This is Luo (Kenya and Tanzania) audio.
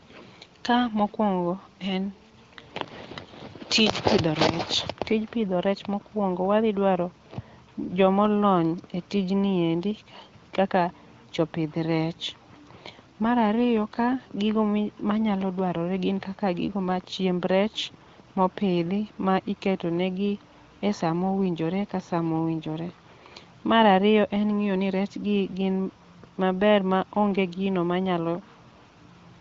Ka mokwongo en tij pidho rech, tij pidho rech mokwongo wadhi dwaro jomolony e tijni endi kaka jopidh rech. Marariyo ka gigo mi manyalo dwarore gin kaka gigo ma chiemb rech mopidhi ma iketo negi e samo winjore ka samo winjore. Marariyo en ng'iyo ni rech gi gin maber ma onge gino ma nyalo